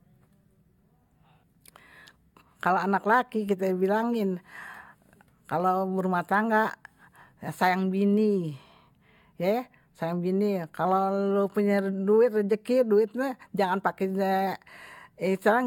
kalo anak laki kite bilangin, kalo berumah tangga sayang bini, ye sayang bini kalo loe punya rejeki jangan pake istilahnye